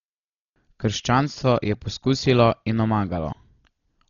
Krščanstvo je poskusilo in omagalo.